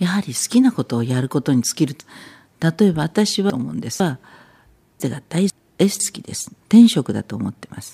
やはり好きなことをやることに尽きると思うんです。例えば私はエステが大好きです。天職だと思ってます。